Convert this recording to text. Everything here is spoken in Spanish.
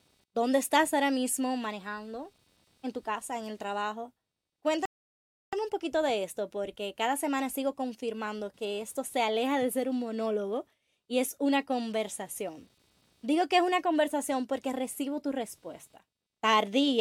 dónde estás ahora mismo manejando, en tu casa, en el trabajo, Cuéntame un poquito de esto, porque cada semana sigo confirmando que esto se aleja de ser un monólogo y es una conversación. Digo que es una conversación porque recibo tu respuesta. Tardía,